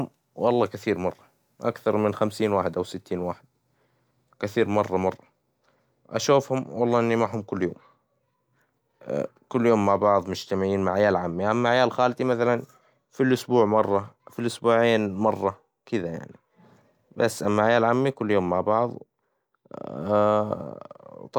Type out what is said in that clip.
والله كثير مرة، أكثر من خمسين واحد أو ستين واحد، كثير مرة مرة، أشوفهم والله إني معهم كل يوم، كل يوم مع بعض مجتمعين مع عيال عمي، أما عيال خالتي مثلًا في الأسبوع مرة، في الأسبوعين مرة، كذا يعني، بس أما عيال عمي كل يوم مع بعض،